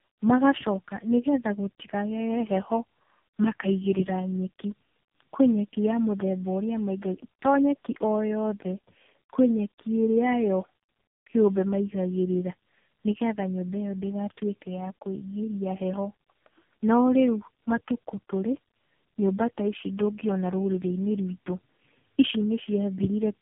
magacoka nĩgetha gũtikagĩage heho makaigĩrĩra nyeki, kwĩ nyeki ya mũthemba ũrĩa maiga, to nyeki o yothe, kwĩ nyeki ĩrĩa yo kĩũmbe maigagĩrĩra nĩgetha nyũmba ĩyo ndĩgatuĩke ya kũigĩria heho. No rĩu matukũ tũrĩ, nyũmba taici ndũngĩona rũrĩrĩ-inĩ rwĩtũ, ici nĩciathirire